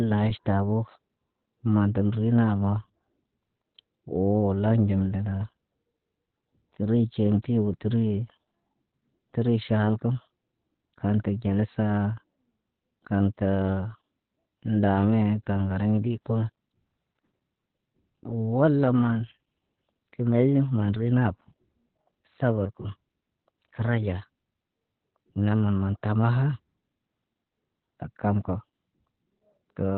Laaʃtabo. Manda rinaa. Woo laaɟim dedaa. Təri ɟiti wo təri. Təriʃaalkə. Kaante ɟalasa. Kaataa ndame kaŋgareɲ gi kuwa. Woola maa, kimeri maan re naap. Saaa kə, kə raɟa. Nama maa tamaha akam ko, təə